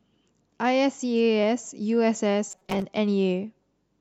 I S E A S U S S and N E A